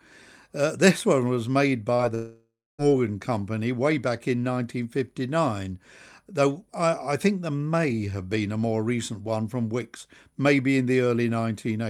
Uh, this one was made by the Organ Company way back in 1959 though I, I, think there may have been a more recent one from Wicks, maybe in the early 1980s.